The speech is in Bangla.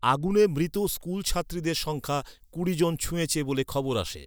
আগুনে মৃত স্কুলছাত্রীদের সংখ্যা কুড়ি জন ছুঁয়েছে বলে খবর আসে।